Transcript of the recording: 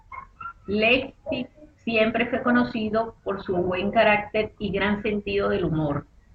Lefty siempre fue conocido por su buen carácter y gran sentido del humor.